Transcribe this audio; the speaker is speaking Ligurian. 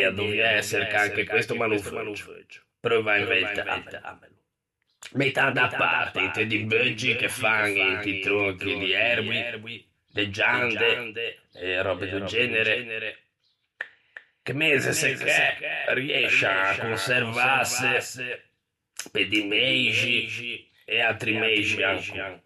idea, doviæ çercâ anche questo, ma no veuggio, preuvo à inventâmelo: mettan da parte inte di beuggi che fan inti tronchi di erboi de giande e röbe do genere, che meze seccæ riëscian à conservâse pe di meixi e atri meixi ancon,